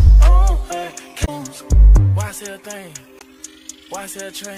sell thing? YSL train?